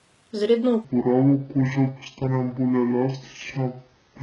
Z redno uporabo koža postane bolj elastična,